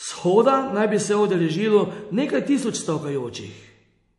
Shoda naj bi se udeležilo nekaj tisoč stavkajočih.